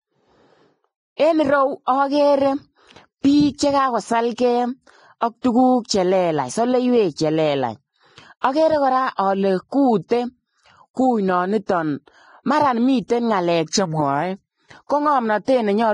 En ireuu agere biik che kagosalgei ak tuguuk che lelaach saleiweek che lelaach agere kora ale kutee kunaan nitoon mara miten ngalek che mwae ko ngamnatet ne yachei